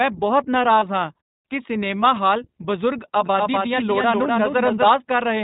ਬਹੁਤ ਨਾਰਾਜ਼ ਹਾਂ ਕਿ ਸਿਨੇਮਾ ਹਾਲ ਬਜ਼ੁਰਗ ਆਬਾਦੀ ਦੀਆਂ ਲੋੜਾਂ ਨੂੰ ਨਜ਼ਰਅੰਦਾਜ਼ ਕਰ ਰਹੇ